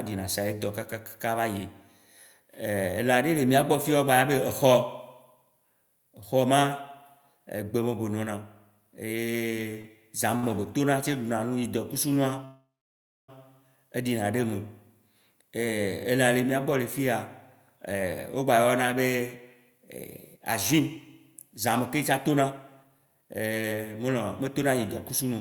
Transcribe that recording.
ɖinasa yetɔ kakakaka va yi. elã ɖe le miagbɔ fiya wo gbayɔna be exɔ, xɔ ma, egbe me kpo nɔna, zã me be tona, tse ɖuna nuyidɔ kusu nua, eɖina ɖe eme. elã le miagbɔ le fiya wogbayɔna be ajui, zã me ke yetsã tona, melɔ metona yidɔkusu nu o,